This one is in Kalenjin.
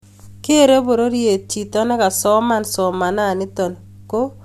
Kerei pororiet chito nikasoman somananito ko